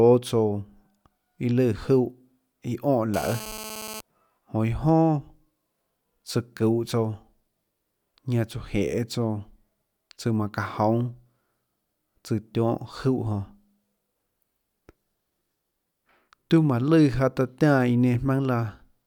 tsouã iâ lùã júhã iâ onê laøê jonã iâ jonà tsøã çuuhå tsouã ñanã tsoã jenê tsouã tsøã manã çaã joúnâ tsøã tionhà júhã jonã tiuå mánå lùã jaå taå tiánã iã nenã jmaønâ laã